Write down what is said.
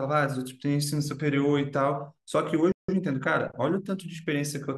falava, ah, os outros têm ensino superior e tal. Só que hoje eu entendo, cara, olha o tanto de experiência que eu